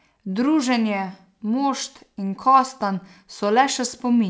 Druženje, mošt in kostanj so le še spomin.